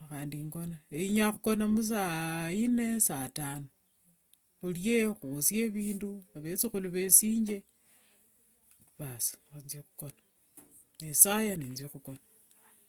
khandi ngona etinyanga khukona musaine saa tano, khurie khwosie vindu vethukhulu vesinge basi nikhuthia khukona, nesanya nikhuthia khukona.